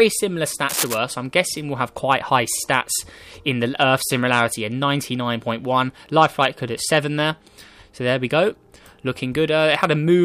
similar stats to Earth, so I'm guessing we'll have quite high stats in the Earth similarity at 99.1. Life Flight could at 7 there. So there we go. Looking good. Uh, it had a moon